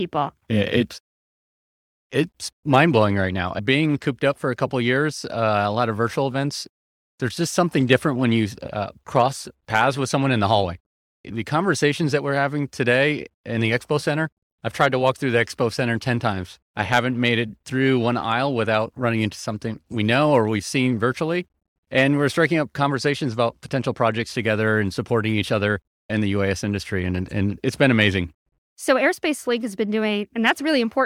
people? It's it's mind blowing right now. Being cooped up for a couple years, uh, a lot of virtual events. There's just something different when you uh, cross paths with someone in the hallway. The conversations that we're having today in the expo center I've tried to walk through the expo center 10 times. I haven't made it through one aisle without running into something we know or we've seen virtually. And we're striking up conversations about potential projects together and supporting each other in the UAS industry. And, and, and it's been amazing. So Airspace Link has been doing, and that's really important